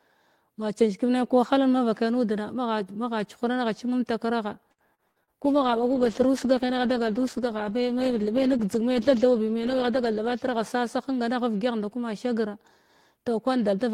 ma ce kiyamna kəwahalen mavakai nudna magha magha chuhrama agha cimin takragha ku magha ɓagu ba thira usgagina agha dagal duss gagha nadzig-m- me negdzeg me tha thau bi me nawi agha dagal da ɓa thiragha agha asasa henganagh ivgyagh ndakwi ma shagra toh kwan dal da